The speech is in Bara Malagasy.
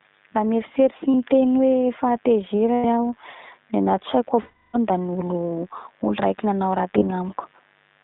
La mieritseritsy ny teny hoe fahatezera iaho da gnatsaiko ao da olo raiky nanao raty agnamiko